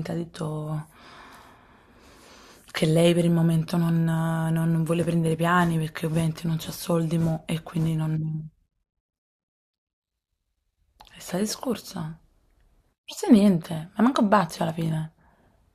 ha detto che lei per il momento non, non vuole prendere piani perché ovviamente non c'ha soldi mo e quindi non... L'estate scorsa? Forse niente, ma manco Bazzi alla fine.